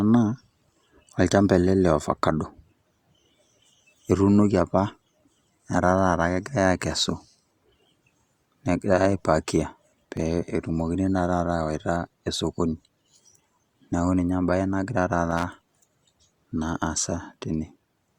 naa olchamba ele le ovacado etuunoki apa netaa taata kegirai aikesu, negirae aipakia pee etumokini naa taata awaita esokoni, neeku ninye embae nagira taata aasa tene.